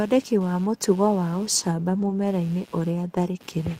ũthondeki wa mũtugo wa ũcamba mũmera-inĩ iria tharĩkĩre